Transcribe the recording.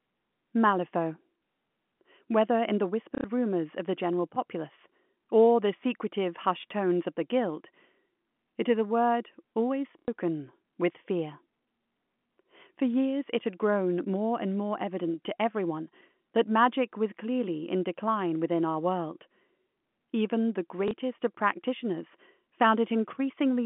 Malifaux. Whether in the whispered rumours of the general populace, or the secretive hushed tones of the guild, it is a word always spoken with fear. For years it had grown more and more evident to everyone that magic was clearly in decline within our world. Even the greatest of practitioners found it increasingly